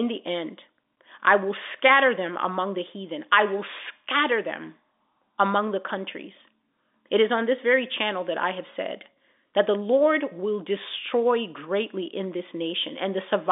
in the end, I will scatter them among the heathen. I will scatter them among the countries. It is on this very channel that I have said that the Lord will destroy greatly in this nation, and the